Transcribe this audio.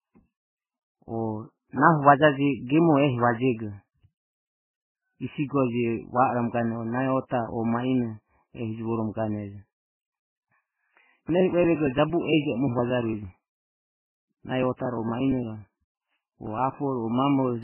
o nahu vajaje gemoho ehi vajego isi go je va oromo gane nahi ota o ma ino ehi juvoromo ganejo na ehi uevego jabu o ehije e muoho vajarueje nahi ota ro o ma inoro o aporo o mamoro rohu